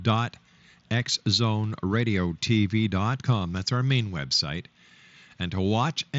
www.xzoneradioTV.com. That's our main website and to watch